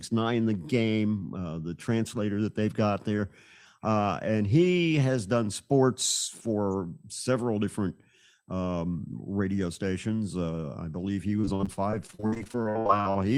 96.9 the game uh, the translator that they've got there uh, and he has done sports for several different um, radio stations uh, i believe he was on 540 for a while he,